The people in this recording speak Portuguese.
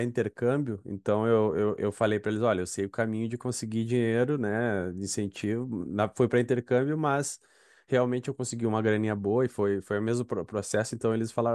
intercâmbio, então eu, eu, eu falei para eles: olha, eu sei o caminho de conseguir dinheiro, né, de incentivo. Na- foi para intercâmbio, mas realmente eu consegui uma graninha boa e foi, foi o mesmo pro- processo. Então eles falaram: